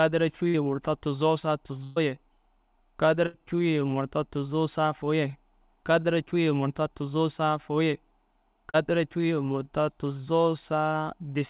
kadara cûu ye murta tuzoo saa tuzoo ye, kadara cûu ye murta tuzoo saa fôu ye, kadara cûu ye murta tuzoo saa fôu ye, kadara cûu ye murta tuzoo saa disii